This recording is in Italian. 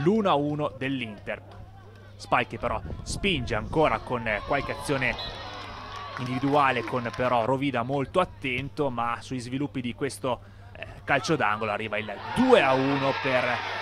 l'1-1 dell'Inter. Spike però spinge ancora con qualche azione individuale con però Rovida molto attento ma sui sviluppi di questo eh, calcio d'angolo arriva il 2 a 1 per